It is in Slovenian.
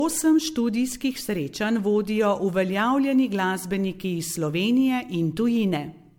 Osem študijskih srečanj vodijo uveljavljeni glasbeniki iz Slovenije in tujine.